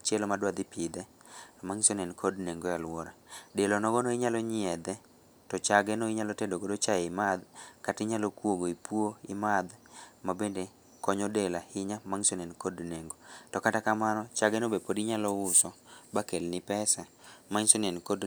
dwadhi pidhe manyisoni en kod nengo e aluora, diel onogono inyalonyiedhe, to chageno iyalotedo godo chae imadh , kata inyalokuogo ipuo imadh , ma bende konyo del ahinya manyisoni en kod nengo, yo katakamano chageno be inyalouso ba kelni pesa manyisoni en kod